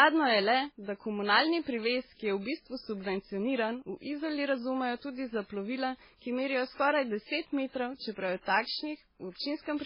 je le, da komunalni privez, ki je v bistvu subvencioniran, v Izoli razumejo tudi za plovila, ki merijo skoraj deset metrov, čeprav je takšnih v občinskem